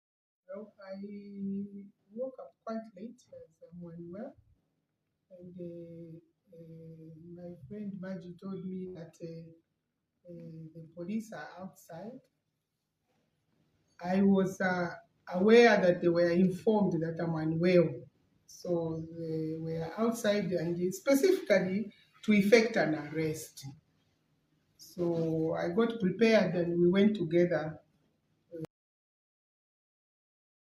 Well, I woke up quite late as I'm unwell, and uh, uh, my friend Maggie told me that uh, uh, the police are outside. I was uh, aware that they were informed that I'm unwell, so they were outside and specifically to effect an arrest. So I got prepared and we went together uh,